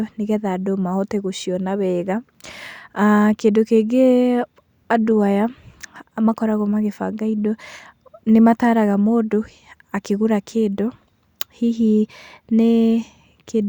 nĩ getha andũ mahote gũciona wega. Kĩndũ kĩngĩ andũ aya makoragwo magĩbanga indo nĩ mataraga mũndũ akĩgũra kĩndũ hihi nĩ kĩndũ